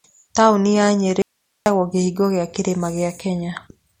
Taũni ya Nyeri ĩĩtagwo kĩhingo kĩa Kĩrĩma gĩa Kenya.